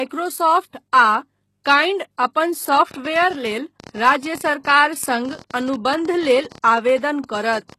Microsoft आ Kind अपन सॉफ्टवेयरलेल राज्य सरकार सङ्ग अनुबन्ध लेल आवेदन करत।